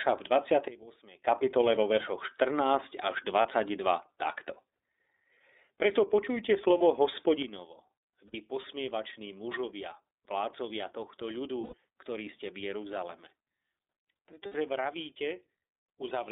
v 28. kapitole vo veršoch 14 až 22 takto. Preto počujte slovo hospodinovo, vy posmievační mužovia, vlácovia tohto ľudu, ktorý ste v Jeruzaleme. Pretože vravíte, uzavreli